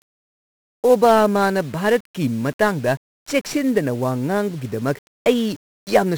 ꯑꯣꯕꯥꯃꯥꯅ ꯚꯥꯔꯠꯀꯤ ꯃꯇꯥꯡꯗ ꯆꯦꯛꯁꯤꯟꯗꯅ ꯋꯥ ꯉꯥꯡꯕꯒꯤꯗꯃꯛ ꯑꯩ ꯌꯥꯝꯅ